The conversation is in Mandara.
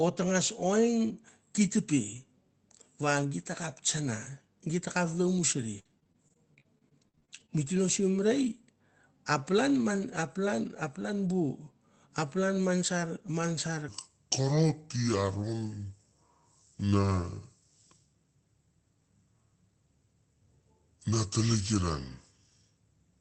o tangas oi kitipi va git takap tsang, git takap vemusri, mi tino sim rei a palan man a palan a palan bu a palan man sar man sar korot di aron na telekiran.